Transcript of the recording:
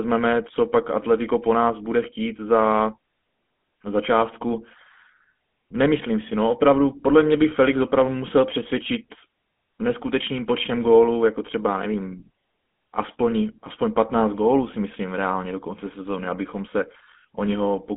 vezmeme, co pak Atletico po nás bude chtít za, za částku, Nemyslím si, no, opravdu, podle mě by Felix opravdu musel přesvědčit neskutečným počtem gólů, jako třeba, nevím, aspoň, aspoň 15 gólů si myslím reálně do konce sezóny, abychom se o něho